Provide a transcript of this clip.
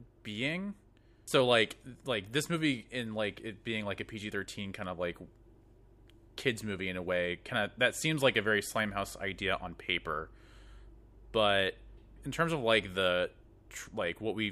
being. So like like this movie in like it being like a PG-13 kind of like kids movie in a way, kind of that seems like a very Slimehouse idea on paper. But in terms of like the tr- like what we've